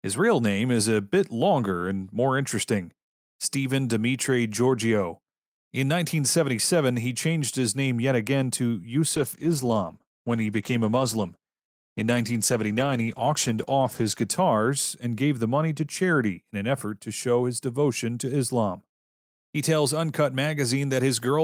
His real name is a bit longer and more interesting Steven Demetre Georgiou. In 1977, he changed his name yet again to Yusuf Islam when he became a Muslim. In 1979, he auctioned off his guitars and gave the money to charity in an effort to show his devotion to Islam. He tells Uncut Magazine that his